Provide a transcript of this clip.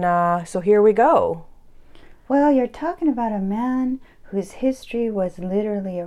uh, so here we go. Well, you're talking about a man whose history was literally